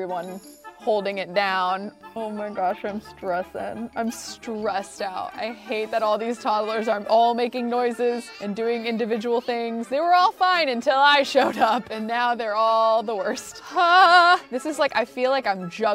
everyone holding it down. Oh my gosh, I'm stressing. I'm stressed out. I hate that all these toddlers are all making noises and doing individual things. They were all fine until I showed up and now they're all the worst. Ah, this is like, I feel like I'm